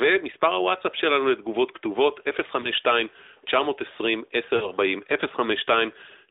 ומספר הוואטסאפ שלנו לתגובות כתובות, 052 920 1040 052